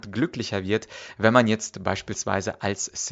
glücklicher wird, wenn man jetzt beispielsweise als